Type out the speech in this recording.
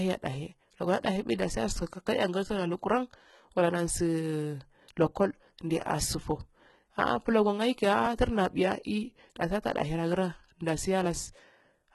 dahe ah dahe bulo na dahe be dasi asi ka kalyan gasa lukuran walla nasu lekol nde asufo ha ah pulo ngo ya azar nabi ya eeh dasi atehe ada ragradasi halas